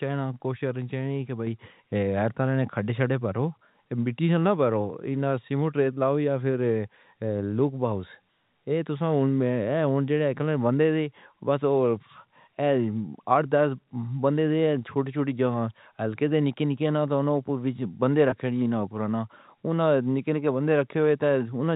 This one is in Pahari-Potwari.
چاہے ناں کوشش کرو کہ بھائی یا تے کھڈے بھرو مٹی نال بھرو ایہناں کوں سیمنٹ ریت لاؤ یا پھر لوگا اوس توں اوہناں وچوں اک بندہ سی۔ بس اٹھ دس بندے سن۔ چھوٹے چھوٹے ہلکے نکل نکل کر انا کوں بند رکھے۔ ایہناں تے انا کڈھ کے بند رکھے ہوئے نے۔